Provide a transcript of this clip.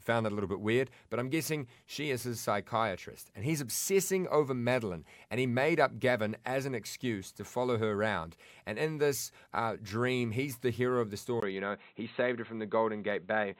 Found that a little bit weird, but I'm guessing she is his psychiatrist. And he's obsessing over Madeline, and he made up Gavin as an excuse to follow her around. And in this uh, dream, he's the hero of the story. You know, he saved her from the Golden Gate Bay,